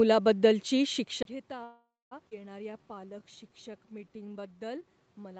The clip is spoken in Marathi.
मुलाबद्दलची शिक्षकांची घेता येणाऱ्या पालक शिक्षक मिटिंगबद्दल मला